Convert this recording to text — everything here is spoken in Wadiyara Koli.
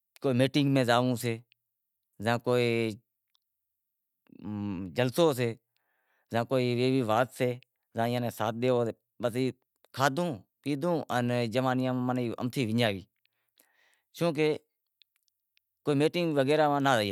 کئی میٹنگ میں جانونڑوں سے، کوئی جلسو سے، بس کھادہوں پیتوں آن جوانی میں امتھی ونجانئی، شوں کہ کوئی میٹنگ وغیرا میں ناں جائی